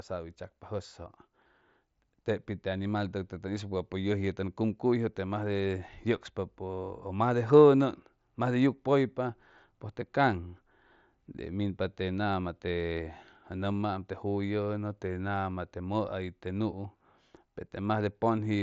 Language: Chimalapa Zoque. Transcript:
pasadu isacpa joʄʄe lepi te animal tuc teŋ ispoçpapo yüji te toŋ cumuyito te mas de yocpuyapo te mas de juŋŋy masde yucpuyapa pos te kang te minpa neŋama te ŋomam te juŋŋŋo te ŋama te mota y te yuŋŋu pe te mas de peŋji